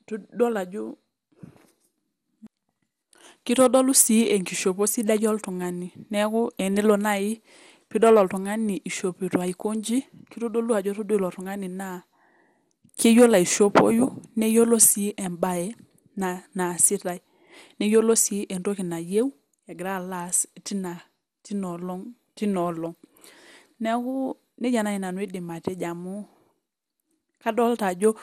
ajo kitodolu si enkishopo sidai oltungani neaku enelo nai pidol oltungani ishopito aiko nji kitodolu ajo itodua ilotungani na keyiolo aishopoi na neyiolo si embae naasitae neyiolobsi entoki nayieu egira alo aas tinoolong neaku nejia nai nanu aidim atejo amu kadolita ajo